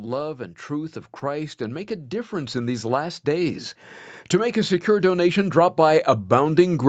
love and truth of Christ and make a difference in these last days. To make a secure donation, drop by